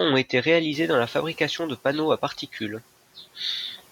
ont été réalisés dans la fabrication de panneaux à particule.